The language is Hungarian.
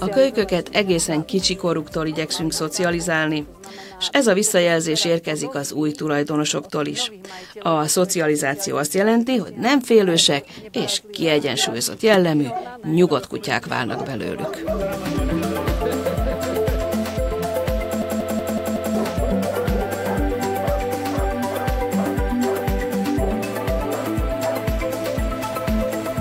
A kölyköket egészen kicsi igyekszünk szocializálni, és ez a visszajelzés érkezik az új tulajdonosoktól is. A szocializáció azt jelenti, hogy nem félősek és kiegyensúlyozott jellemű, nyugodt kutyák válnak belőlük.